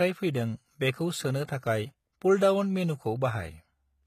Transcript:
फैदों बेखौ सोनो थाखाय पुलडाउन मेन्यूखौ बाहाय।